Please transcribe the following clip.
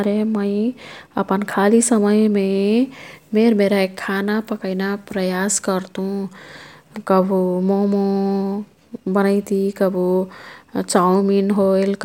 मै अपन खाली समयमे मेरमेराइक् खाना पकैना प्रयास कर्तु। कबु मोमो बनैती, कबु चउमिन होइल